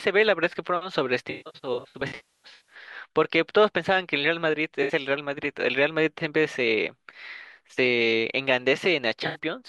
PSV, la verdad es que fueron sobreestimados o subestimados, porque todos pensaban que el Real Madrid es el Real Madrid. El Real Madrid siempre se se engrandece en la Champions,